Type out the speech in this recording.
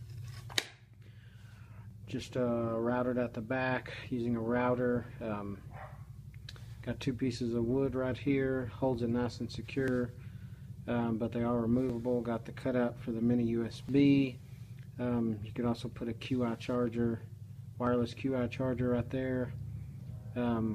just uh, routed at the back using a router. Um, Got two pieces of wood right here, holds it nice and secure, um, but they are removable. Got the cutout for the mini USB. Um, you could also put a QI charger, wireless QI charger right there. Um,